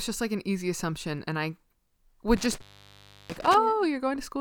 just like an easy assumption, and I would oh yeah. you're going to school